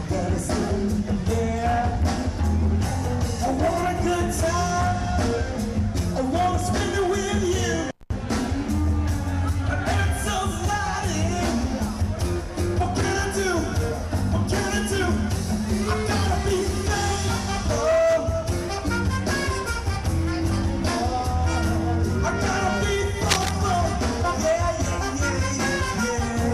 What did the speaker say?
but it's not I want a good time. I want to spend it with you. What can I do? What can I do? I gotta be thankful. Oh. I gotta